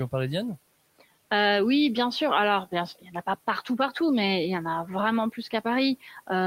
parisienne euh, oui, bien sûr. Alors, il n'y en a pas partout, partout, mais il y en a vraiment plus qu'à Paris.